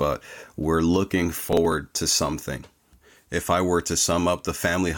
but we're looking forward to something. If I were to sum up the family